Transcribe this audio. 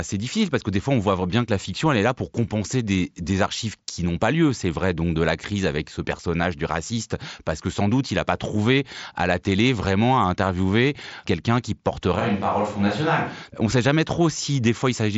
assez difficile, parce que des fois, on voit bien que la fiction, elle est là pour compenser des, des archives qui n'ont pas lieu. C'est vrai donc de la crise avec ce personnage du raciste, parce que sans doute il n'a pas trouvé à la télé vraiment à interviewer quelqu'un qui porterait une parole Front National. On ne sait jamais trop si des fois il s'agit